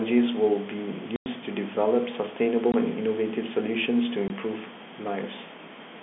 will be used to develop sustainable and innovative solutions to improve lives